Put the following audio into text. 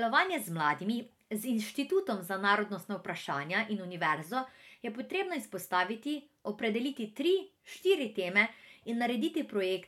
sodelovanje z mladimi, z Inštitutom za narodnostna vprašanja in univerzo je potrebno izpostaviti, opredeliti tri, štiri teme in narediti projekte,